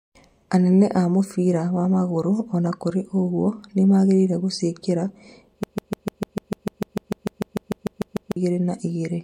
Anene a mũbira wa magũrũ ona kũrĩ ũguo, nĩmamagiririe gũciĩkĩra igĩrĩ na igĩrĩ